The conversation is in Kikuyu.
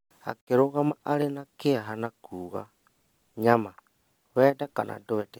Akĩrũgama arĩ na kĩeha na kuuga, "Nyama, wende kana ndwede,